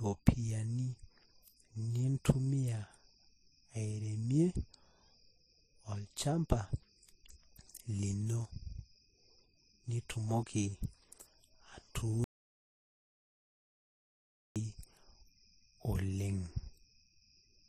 iropiyiani , nintumia airemie olchamba lino nitumoki atuunisho oleng.